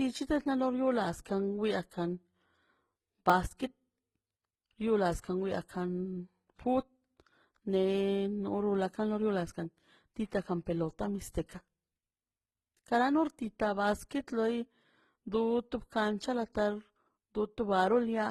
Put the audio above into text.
llichi torlo biaskan wiakan basket yulaskan yoakan kan fut ne kara kariola neskan titan kal pelota nostika kara nortita basket loi um tu kancha na doturialo lia